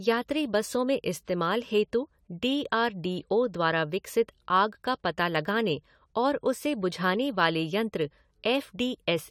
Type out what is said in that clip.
यात्री बसों में इस्तेमाल हेतु डी आर डी ओ द्वारा विकसित आग का पता लगाने और उसे बुझाने वाले यंत्र एफ़ डी एस